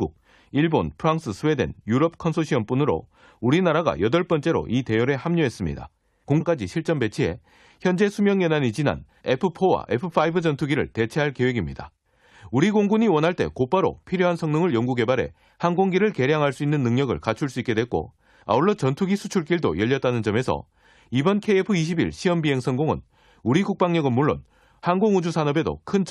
일본, 프랑스, 스웨덴, 유럽 컨소시엄 뿐으로 우리나라가 여덟 번째로 이 대열에 합류했습니다. 공군은 초반까지 실전 배치해 현재 수명 연한이 지난 F4와 F5 전투기를 대체할 계획입니다. 우리 공군이 원할 때 곧바로 필요한 성능을 연구 개발해 항공기를 개량할 수 있는 능력을 갖출 수 있게 됐고 아울러 전투기 수출길도 열렸다는 점에서 이번 KF-21 시험 비행 성공은 우리 국방력은 물론 항공우주 산업에도 큰